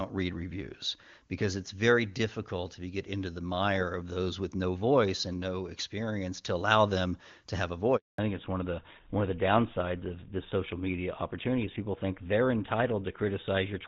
read reviews because it's very difficult if you get into the mire of those with no voice and no experience to allow them to have a voice. I think it's one of the one of the downsides of this social media opportunity is people think they're entitled to criticize your